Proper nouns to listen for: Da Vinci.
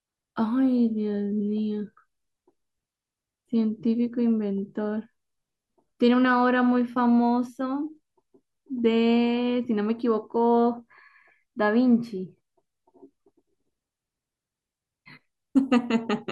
Ay, Dios mío. Científico inventor. Tiene una obra muy famosa de, si no me equivoco, Da Vinci.